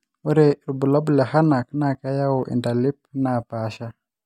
ore ilbulabul le HANAC na keyau intalip naapaasha